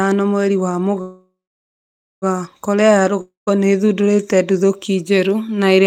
ithano wa Mũgaa, Korea ya rũgongo nĩ ĩthundũrĩte nduthũki njerũ na ĩrĩa